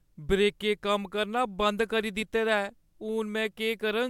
ब्रेकें कम्म करना बंद करी दित्ते दा ऐ। हून, में केह् करङ?